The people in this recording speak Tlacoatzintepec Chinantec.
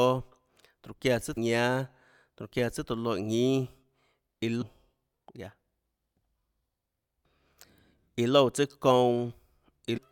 tróhå çiáã tsùâ jñánâ. tróhå çiáã tsùâ tóå loè ñínâ, iã ya iã loúã tsùàkounã, iã